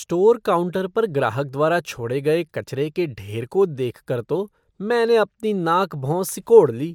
Store counter पर ग्राहक द्वारा छोड़े गए कचरे के ढेर को देखकर तो मैंने अपनी नाक भौं सिकोड़ ली।